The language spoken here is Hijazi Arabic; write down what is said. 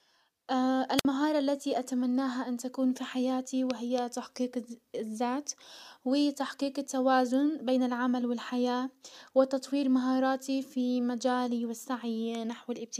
المهارة التي اتمناها ان تكون في حياتي وهي تحقيق الذات وتحقيق التوازن بين العمل والحياة وتطوير مهاراتي في مجالي والسعي نحو